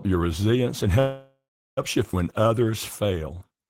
your resilience and helps you when others fail.